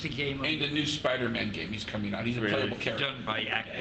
the game? And In the new Spider-Man game, he's coming out. He's a playable character. done by